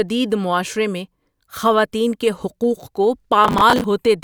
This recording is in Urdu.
جدید معاشرے میں خواتین کے حقوق کو پامال ہوتے